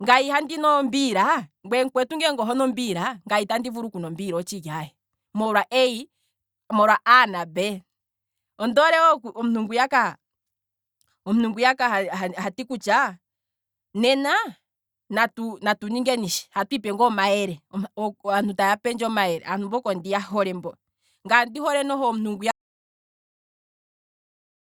ngaye ihenu ombiila, ngweye mukwetu ngele otonu ombiila, ngaye otshili aye molwa a na b, ondi hole omuntu ngwiya ha- hati kutya nena natu ningeni shi, hatu ipe ngaa omayele, aantu taya pendje omayele, aantu mboka ondiya hole mbo, ngaye noho ondi hole omuntu ngwiya